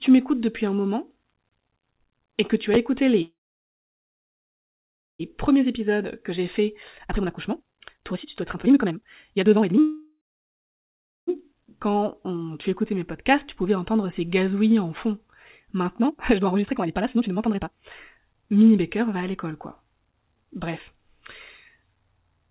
tu m'écoutes depuis un moment, et que tu as écouté les premiers épisodes que j'ai faits après mon accouchement, toi aussi tu dois être un peu ému quand même. Il y a deux ans et demi, quand tu écoutais mes podcasts, tu pouvais entendre ces gazouillis en fond. Maintenant, je dois enregistrer quand elle n'est pas là, sinon tu ne m'entendrais pas. Mini Baker va à l'école, quoi. Bref.